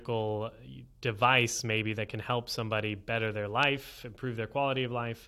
device maybe that can help somebody better their life, improve their quality of life.